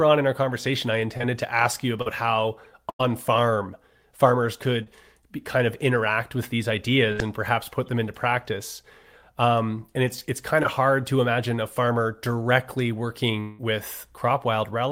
on in our conversation. I intended to ask you about how on farm farmers could be, kind of interact with these ideas and perhaps put them into practice. Um, and it's it's kind of hard to imagine a farmer directly working with crop wild